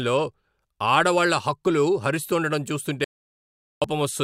ఆడవాళ్ళ హక్కులు హరిస్తుండడం చూస్తుంటే కోపమొస్తుంది.